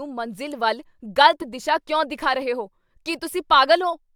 ਮੰਜ਼ਿਲ ਵੱਲ ਗ਼ਲਤ ਦਿਸ਼ਾ ਕਿਉਂ ਦਿਖਾ ਰਹੇ ਹੋ। ਕੀ ਤੁਸੀਂ ਪਾਗਲ ਹੋ?